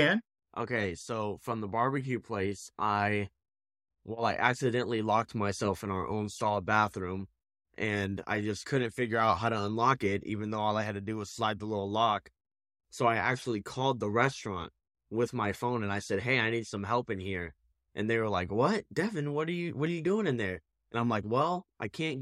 can. Okay, so from the barbecue place, I well, I accidentally locked myself in our own stall bathroom and I just couldn't figure out how to unlock it, even though all I had to do was slide the little lock. So I actually called the restaurant with my phone and I said, Hey, I need some help in here. And they were like, What? Devin, what are you what are you doing in there? And I'm like, Well, I can't